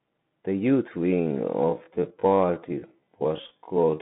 The youth wing of the party was called